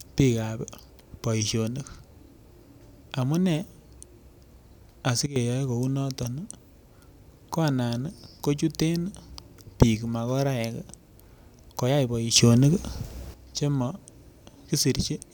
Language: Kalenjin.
bikap emet Che tindoi boisionik amune si keyoi kounoton ko anan kochuten bik makoraek koyai boisionik Che makisirchi